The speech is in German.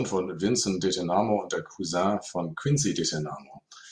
von Vinson Detenamo und der Cousin von Quincy Detenamo.